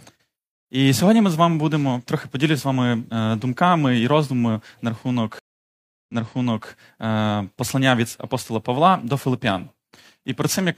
І сьогодні ми з вами будемо трохи поділюсь з вами е, думками і роздумами на рахунок е, послання від апостола Павла до Филиппіан. І перед цим, як